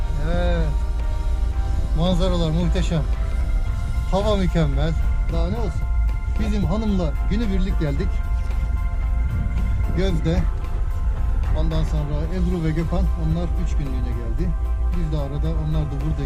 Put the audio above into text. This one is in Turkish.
Evet. Manzaralar muhteşem. Hava mükemmel. Daha ne olsun? Bizim hanımla günübirlik geldik. Gözde Ondan sonra Ebru ve Gökhan onlar üç günlüğüne geldi. Biz de arada onlar da buradayken